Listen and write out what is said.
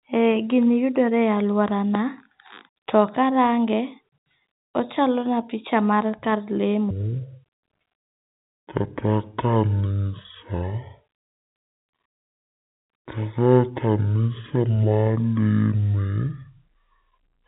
E gini yudore e aluorana to karange ochalo na picha mar kar lemo kata kanisa. Kaka kanisa maleme